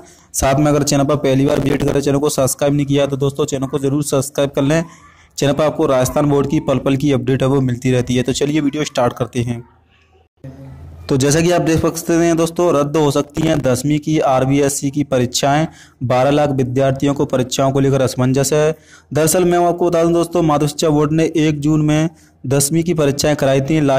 साथ में अगर चैनल पर पहली बार विजिट करें चैनल को सब्सक्राइब नहीं किया तो दोस्तों चैनल को जरूर सब्सक्राइब कर लें चैनल पर आपको राजस्थान बोर्ड की पल पल की अपडेट है वो मिलती रहती है तो चलिए वीडियो स्टार्ट करते हैं तो जैसा कि आप देख सकते हैं दोस्तों रद्द हो सकती हैं दसवीं की आरबीएससी की परीक्षाएं 12 लाख विद्यार्थियों को परीक्षाओं को लेकर असमंजस है दरअसल मैं आपको बता दूं दोस्तों माध्यमिक शिक्षा बोर्ड ने एक जून में दसवीं की परीक्षाएं कराई थी